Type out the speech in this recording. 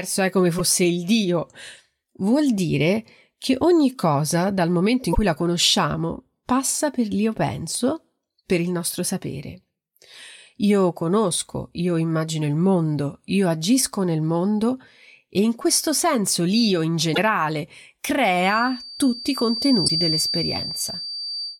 è come fosse il Dio. Vuol dire che ogni cosa, dal momento cui la conosciamo, passa per l'io penso, per il nostro sapere. Io conosco, io immagino il mondo, io agisco nel mondo e in questo senso l'io in generale crea tutti i contenuti dell'esperienza.